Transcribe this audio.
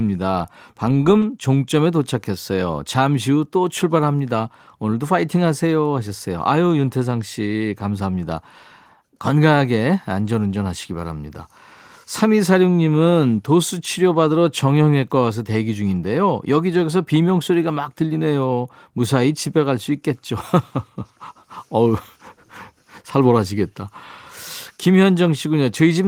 듣습니다. 방금 종점에 도착했어요. 잠시 후 또 출발합니다. 오늘도 파이팅 하세요 하셨어요. 아유, 윤태상 씨, 감사합니다. 건강하게 안전운전 하시기 바랍니다. 3246님은 도수 치료받으러 정형외과 와서 대기 중인데요. 여기저기서 비명소리가 막 들리네요. 무사히 집에 갈 수 있겠죠. 어우. 살벌하시겠다. 김현정 씨군요. 저희 집